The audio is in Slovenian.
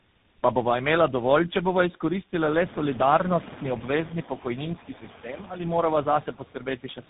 Pa bova imela dovolj, če bova izkoristila le solidarnostni, obvezni pokojninski sistem, ali morava zase poskrbeti še